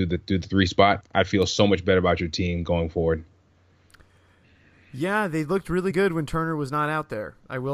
through the through the three spot, I'd feel so much better about your team going forward. Yeah, they looked really good when Turner was not out there. I will